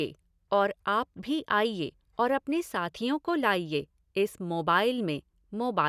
के, और आप भी आइए और अपने साथियों को लाइए, इस मोबाइल में, मोबाइल